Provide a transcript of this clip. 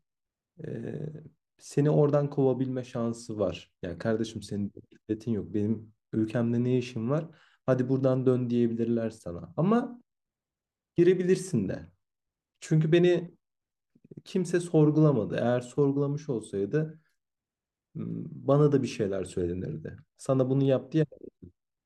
Ee, seni oradan kovabilme şansı var. Yani kardeşim senin devletin yok. Benim ülkemde ne işin var? Hadi buradan dön diyebilirler sana. Ama girebilirsin de. Çünkü beni kimse sorgulamadı. Eğer sorgulamış olsaydı m, bana da bir şeyler söylenirdi. Sana bunu yap diye.